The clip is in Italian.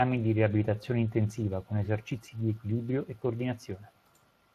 di riabilitazione intensiva con esercizi di equilibrio e coordinazione.